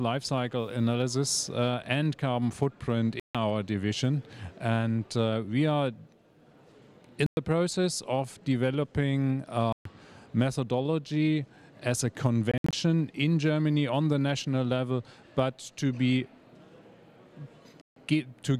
life cycle analysis uh, and carbon footprint our division. And uh, we are in the process of developing methodology as a convention in Germany on the national level, but to be to